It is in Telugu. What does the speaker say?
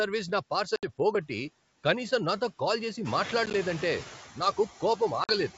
సర్వీస్ నా పార్శిల్ను పోగొట్టి, కనీసం నాతో కాల్ చేసి మాట్లాడలేదంటే నాకు కోపం ఆగలేదు.